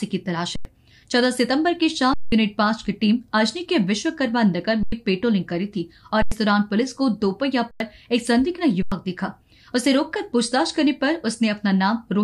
की तलाश चौदह सितंबर की शाम यूनिट पांच की टीम अजनी के विश्वकर्मा नगर पेट्रोलिंग करी थी और इस दौरान पुलिस को दोपहिया पर एक संदिग्ध युवक दिखा उसे रोककर पूछताछ करने पर उसने अपना नाम